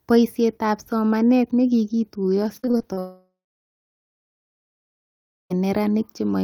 Boishetab somanet nekikituyo sikotoret cheneranik